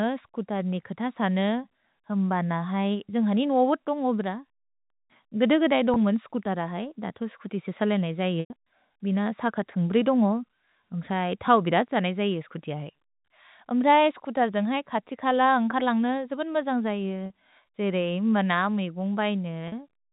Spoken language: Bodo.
न्ग स्कुतर्नि खथ सन। हम्बन है। जन्घनिन् ववोद् दोन्ग् ओब्र। गद गदै दोन्ग् मोन् स्कुतर है। दथो स्कुति से सलेनै जैये। भिन सक थुन्ग्ब्रेइ दोन्गो। अम्ब्रै थौ बिदत् जनै जैये स्कुति है। अम्ब्रै स्कुतर् जन्घै खछि खल अन्ग्खलन्ग्न जपन् मजन्ग् जैये। जेरे मना मेगुन्ग् बैने।